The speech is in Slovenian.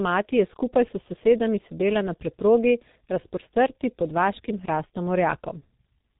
mati je skupaj s sosedami sedela na preprogi, razprostrti pod vaškim hrastom orjakom.